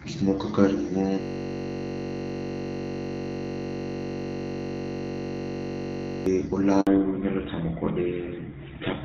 gik moko kaka ring'o, kode olayo, inyalo chamo kode